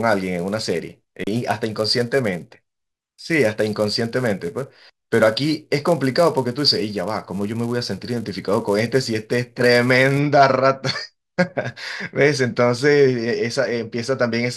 alguien en una serie, e- y hasta inconscientemente. Sí, hasta inconscientemente, pues. Pero aquí es complicado porque tú dices, y ya va, ¿cómo yo me voy a sentir identificado con este si este es tremenda rata? ¿Ves? Entonces e- esa, eh, empieza también esas